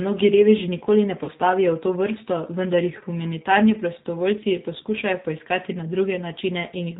mnogi reveži nikoli ne postavijo v to vrsto, vendar jih humanitarni prostovoljci poskušajo poiskati na druge načine in jih